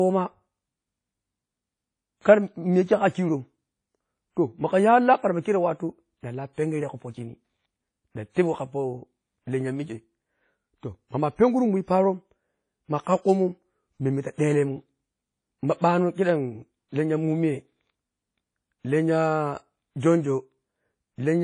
kar miya khe ka khirom to makhayha lahkhara makhere watu dhanlah pengheregho kha kheni dhantapego khapo kheni lennya mikhe to mama penguro muyi paro makkhaukhummu menlimaua dlehmun ma himma khidhan dhelehmun ma benne khidhan lennya mumuye lennya jonjo lennya